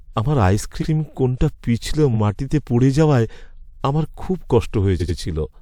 আমার আইসক্রিম কোনটা পিছলে মাটিতে পড়ে যাওয়ায় আমার খুব কষ্ট হয়েছিল।